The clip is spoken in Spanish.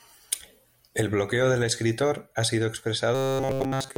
El bloqueo del escritor ha sido expresado como algo más que